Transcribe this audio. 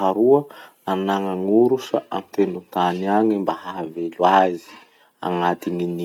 anagnan'orsa an-tendrontany agny mba hahavelo agnaty ny